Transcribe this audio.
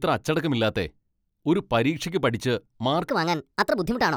ഇത്ര അച്ചടക്കമില്ലാത്തേ? ഒരു പരീക്ഷയ്ക്ക് പഠിച്ച് മാർക്ക് വാങ്ങാൻ അത്ര ബുദ്ധിമുട്ടാണോ?